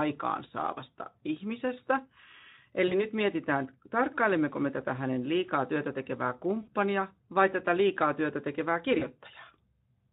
aikaansaavasta ihmisestä – Eli nyt mietitään, tarkkailemmeko me tätä hänen liikaa työtä tekevää kumppania vai tätä liikaa työtä tekevää kirjoittajaa.